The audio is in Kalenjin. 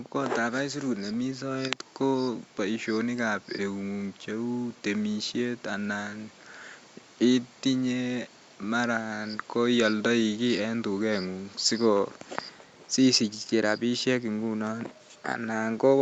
kotab aisirut nemi soet ko boishonnikab eungung cheu temishet anan itinye maran ko ioldoi kii en tukengung siko sisich rabishek ngunoon anan ko